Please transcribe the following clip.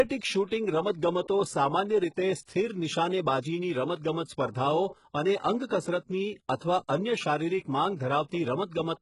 athletic shooting રમતગમતો સામાન્ય રીતે સ્થિર નિશાનેબાજીની રમતગમત સ્પર્ધાઓ અને અંગકસરતની અથવા અન્ય શારીરિક માંગ ધરાવતી રમતગમતની